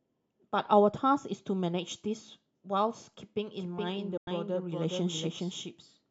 but our task is to manage this whilst keeping in mind the broader relationships